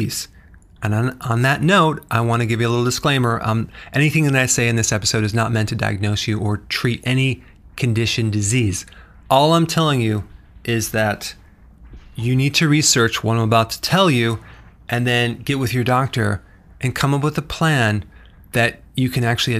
And on, on, that note, I want to give you a little disclaimer. Um, anything that I say in this episode is not meant to diagnose you or treat any condition, disease. All I'm telling you is that you need to research what I'm about to tell you and then get with your doctor and come up with a plan that you can actually